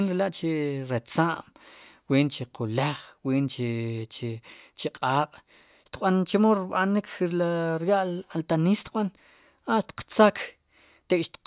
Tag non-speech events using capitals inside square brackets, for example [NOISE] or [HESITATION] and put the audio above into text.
[HESITATION] re la' chu ratza'm ween chu qulaj ween chi chi [HESITATION] q'aq'xtiq b'an chemo rb'anik ri rya'l altaniis xtiq b'an xtiq tzak tek'xtiq